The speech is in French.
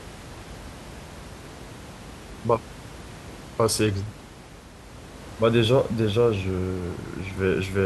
bah, bah, c'est Bah déjà, déjà je, je vais, je